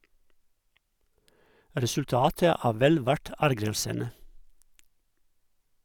Resultatet er vel verdt ergrelsene.